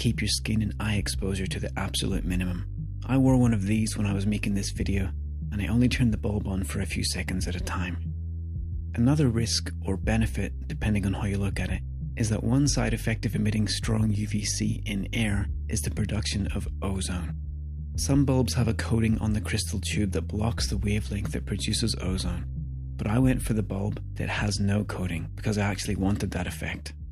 keep your skin and eye exposure to the absolute minimum. I wore one of these when I was making this video, and I only turned the bulb on for a few seconds at a time. Another risk or benefit, depending on how you look at it, is that one side effect of emitting strong UVC in air is the production of ozone. Some bulbs have a coating on the crystal tube that blocks the wavelength that produces ozone, but I went for the bulb that has no coating because I actually wanted that effect.